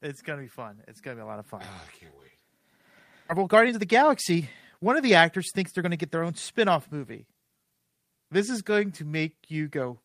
it's gonna be fun. It's gonna be a lot of fun. Oh, I can't wait. Marvel, Guardians of the Galaxy, one of the actors thinks they're going to get their own spin-off movie. This is going to make you go,